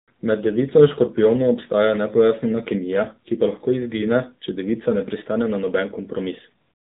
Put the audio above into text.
Med devico in škorpijonom obstaja nepojasnjena kemija, ki pa lahko izgine, če devica ne pristane na noben kompromis.